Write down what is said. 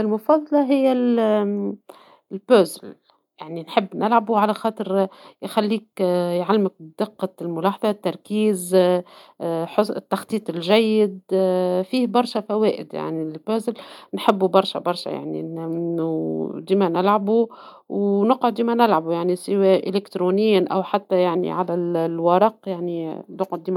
المفضلة هي ألعاب الورق ، يعني نحب نلعبوا على خاطر يخليك يعلمك دقة الملاحظة التركيز التخطيط الجيد فيه برشا فوائد يعني ، نحبوا برشا برشا يعني ديما نلعبوا ونقعد ديما نلعبوا يعني سواءا الكترونيا أو على الورق يعني نقعد ديما